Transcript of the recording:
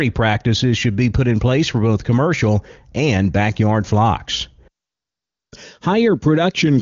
practices should be put in place for both commercial and backyard flocks. Higher production